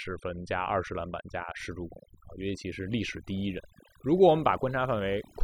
十分加二十篮板加十助攻啊！约基奇是历史第一人。如果我们把观察范围扩